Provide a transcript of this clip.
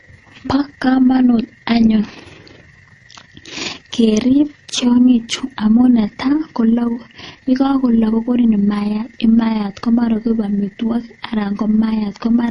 Bo komonut anyun kerib tiong'ichu amun netai: kologu, ye kagolok kogonin maayat. Imaayat komara koik amitwogik anan ko maayat ko mara